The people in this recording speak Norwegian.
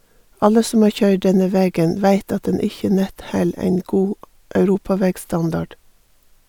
Alle som har køyrd denne vegen veit at den ikkje nett held ein god europavegstandard.